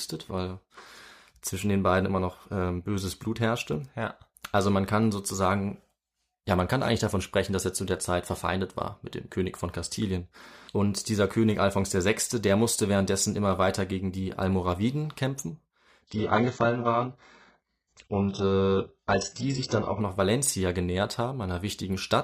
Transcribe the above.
weil zwischen den beiden immer noch ähm, böses Blut herrschte. Ja. Also man kann sozusagen, ja, man kann eigentlich davon sprechen, dass er zu der Zeit verfeindet war mit dem König von Kastilien. Und dieser König Alphons VI., der musste währenddessen immer weiter gegen die Almoraviden kämpfen, die eingefallen waren. Und äh, als die sich dann auch noch Valencia genähert haben, einer wichtigen Stadt,